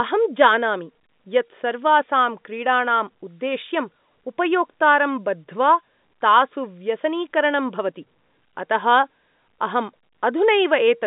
अहं जानामि यत् सर्वासां क्रीडाणाम् उद्देश्यम् उपयोक्तारं बद्ध्वा तासु व्यसनीकरणं भवति, अतः अहम् अधुनैव